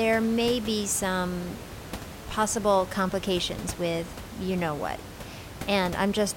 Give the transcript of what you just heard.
there may be some possible complications with you know what. And I'm just